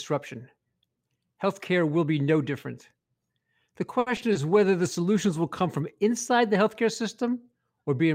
disruption. Healthcare will be no different. The question is whether the solutions will come from inside the healthcare system or be